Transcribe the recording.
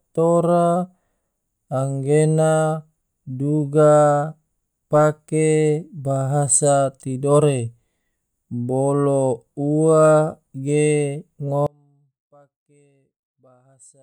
tora anggena duga pake bahasa tidore, bolo ua ge ngom